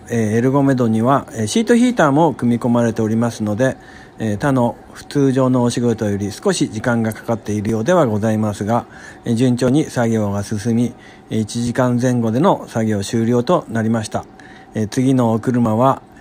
えー、エルゴメドには、えー、シートヒーターも組み込まれておりますのでえ他の普通常のお仕事より少し時間がかかっているようではございますが、え順調に作業が進み1時間前後での作業終了となりました、え次のお車は、